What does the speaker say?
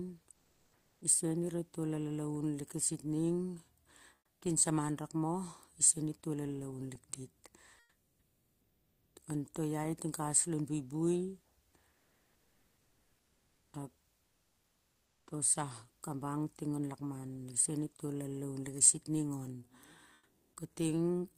isem i re tol alallaun lik e sting tin samon rakmoh i sen i tol alalaun on to iai sai. kawas lon buibui ap to sah kabang tin an lakman i sen i tol alalaun lik e sitring on kating